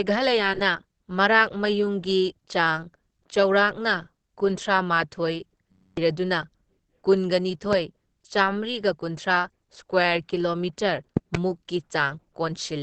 ꯃꯦꯘꯥꯂꯌꯥꯅ ꯃꯔꯥꯛ ꯃꯌꯨꯡꯒꯤ ꯆꯥꯡ ꯆꯥꯎꯔꯥꯛꯅ ꯀꯨꯟꯊ꯭ꯔꯥ ꯃꯥꯊꯣꯢ ꯂꯩꯔꯗꯨꯅ ꯀꯨꯟꯒꯅꯤꯊꯣꯢ, ꯆꯥꯝꯃ꯭ꯔꯤꯒ ꯀꯨꯟꯊ꯭ꯔꯥ ꯁꯀ꯭ꯋꯦꯔ ꯀꯤꯂꯣꯃꯤꯇꯔ ꯃꯨꯛꯀꯤ ꯆꯥꯡ ꯀꯣꯟꯁꯤꯜꯂꯤ꯫